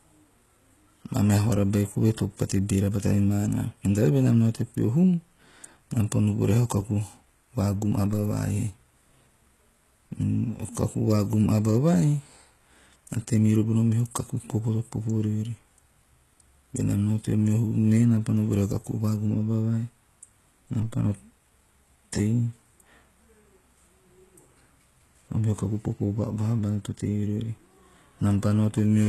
amaa meha vahara beiko vai to pate veera bata mima naa. Mene tabae benam nao teo peho hum, nam pa no vurahe o kaku vagum aba vai. O kaku vagum aba vai, na tei mirori bono meho kaku popo to popo riori. Benam nao teo meho hum me nam pa no vurahe o kaku vagum aba vai, nam pa no tei, o meho kaku popo vaha bana to tei miriorri, na pa nao tea meho